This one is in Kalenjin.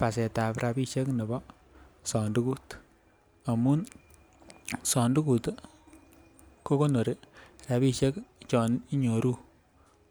basetab rabishek nebo sondukut amun sondukut tii kokonori rabishek chon inyoru